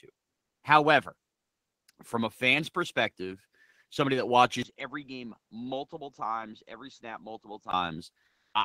to. However, from a fan's perspective, somebody that watches every game multiple times, every snap multiple times. I,